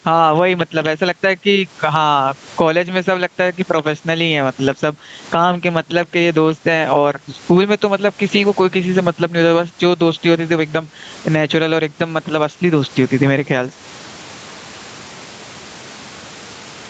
हाँ वही मतलब ऐसा लगता है कि हाँ कॉलेज में सब लगता है कि प्रोफेशनल ही है मतलब सब काम के मतलब के ये दोस्त हैं और स्कूल में तो मतलब किसी को कोई किसी से मतलब नहीं होता बस जो दोस्ती होती थी वो एकदम नेचुरल और एकदम मतलब असली दोस्ती होती थी मेरे ख्याल से